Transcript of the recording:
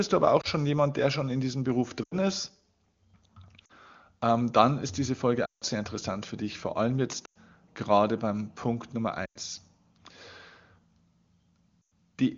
bist du aber auch schon jemand, der schon in diesem Beruf drin ist. Ähm, dann ist diese Folge sehr interessant für dich, vor allem jetzt gerade beim Punkt Nummer 1. Die